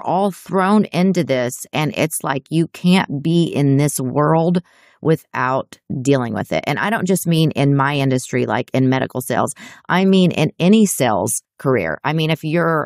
all thrown into this, and it's like you can't be in this world without dealing with it. And I don't just mean in my industry, like in medical sales, I mean in any sales career. I mean, if you're